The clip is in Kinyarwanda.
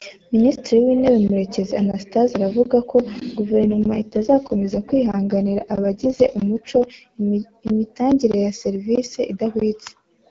Minisitiri w’Intebe Murekezi Anastase aravuga ko Guverinoma itazakomeza kwihanganira abagize umuco imitangire ya serivisi idahwitse